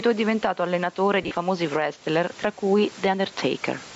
è diventato allenatore di famosi wrestler tra cui The Undertaker.